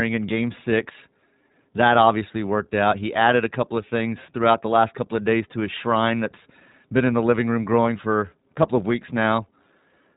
in Game Six that obviously worked out. He added a couple of things throughout the last couple of days to his shrine that's been in the living room growing for a couple of weeks now.